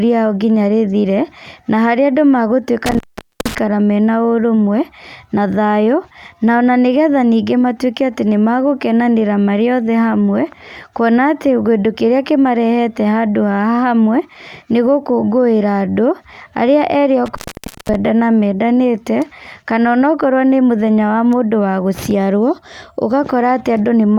rĩao nginya rĩthire, na harĩa andũ magũtuwĩka magũikara mena ũrũmwe na thayũ, ona nĩgetha ningĩ matuĩke atĩ nĩmegũkenanĩra marĩ othe hamwe kuona atĩ kĩndũ kĩrĩa kĩmarehete handũ haha hamwe nĩ gũkũngũĩra andũ arĩa erĩ kwendana mendanĩte, kana onakorwo nĩ mũthenya wa mũndũ wa gũciarwo ũgakora atĩ andũ nĩ